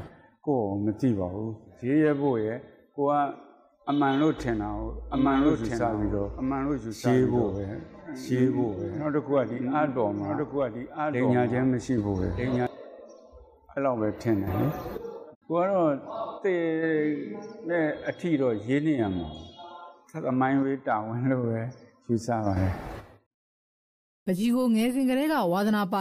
းကိုယ်ကမတိပါဘူးရေးရဖို့ရဲ့ကိုကအမှန်လို့ထင်တာကိုအမှန်လို့ယူဆပြီးတော့ရေးဖို့ပဲနောက်တစ်ခုကဒီအတော်မှာလိညာခြင်းမရှိဖို့ပဲအဲ့လောက်ပဲထင်တယ်လေကိုကတော့တေနဲ့အထီတော့ရေးနေရမှာသမိုင်းဝေးတာဝန်လို့ပဲယူဆပါတယ်ပကြီးကိုငယ်စဉ်ကတည်းကဝါသနာပါ